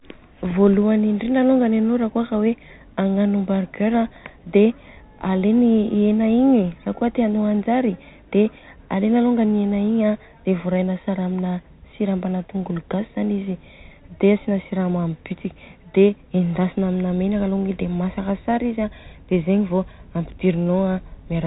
Voalohany indrindra lôaka anô raha ohatra ka hoe agnano hamburgers dia alena alôngany i hena igny. Raha kôa tianô anjary dia alena lôngany i hena igny dia vorahina tsara amina sira ambana tongolo gasy zany izy dia asina siramamy bitika dia endasina amina menaka alônga izy. Dia masaka tsara izy a dia zegny vô ampidirinô